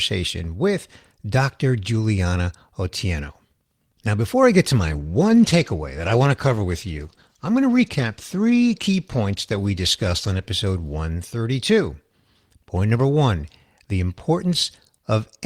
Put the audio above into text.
conversation with Dr. Juliana Otieno. Now, before I get to my one takeaway that I want to cover with you, I'm going to recap three key points that we discussed on episode 132. Point number one the importance of